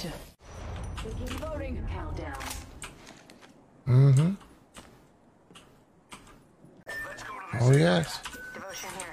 Voting countdown. Mm-hmm. Oh yes.